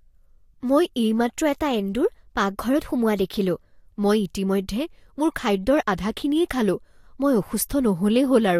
মই এইমাত্ৰ এটা এন্দুৰ পাকঘৰত সোমোৱা দেখিলোঁ। মই ইতিমধ্যে মোৰ খাদ্যৰ আধাখিনিয়েই খালোঁ। মই অসুস্থ নহ'লেই হ'ল